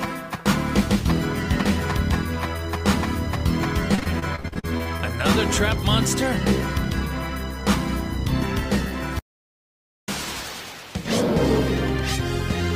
Trap Monster?